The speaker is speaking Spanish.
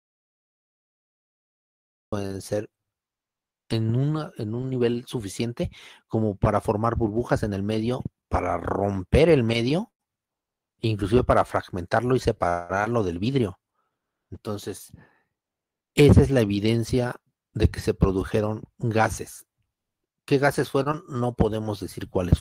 pueden pueden ser en, en un nivel suficiente como para formar burbujas en el medio, para romper el medio, inclusive para fragmentarlo y separarlo del vidrio. Entonces, esa es la evidencia de que se produjeron gases ¿Qué gases fueron? No podemos decir cuáles